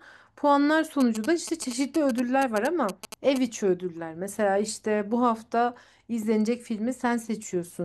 Puanlar sonucu da işte çeşitli ödüller var ama ev içi ödüller. Mesela işte bu hafta izlenecek filmi sen seçiyorsun.